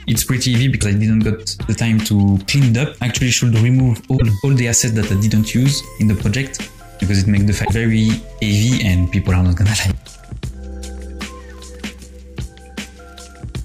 It's pretty heavy because I didn't got the time to clean it up. Actually should remove all, all the assets that I didn't use in the project because it makes the file very heavy and people are not gonna like it.